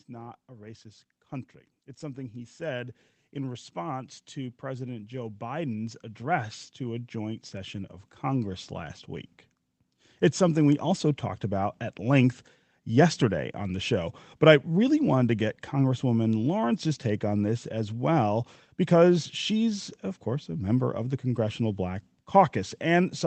not a racist country. It's something he said in response to President Joe Biden's address to a joint session of Congress last week. It's something we also talked about at length yesterday on the show. But I really wanted to get Congresswoman Lawrence's take on this as well, because she's, of course, a member of the Congressional Black Caucus and